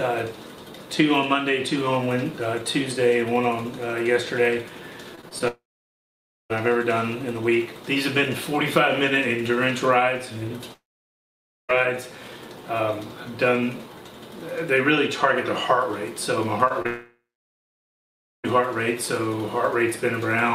uh, two on Monday, two on uh, Tuesday, and one on uh, yesterday. So I've ever done in the week. These have been 45 minute endurance rides and rides um, I've done, they really target the heart rate. So my heart heart rate. So heart rate's been around